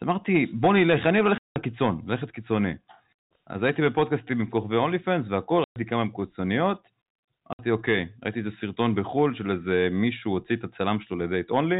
אמרתי, בוא נלך, אני אוהב ללכת לקיצון, ללכת קיצוני. אז הייתי בפודקאסטים עם כוכבי אונלי פנס והכל, ראיתי כמה קיצוניות. אמרתי, אוקיי, ראיתי איזה סרטון בחו"ל של איזה מישהו הוציא את הצלם שלו לדייט אונלי.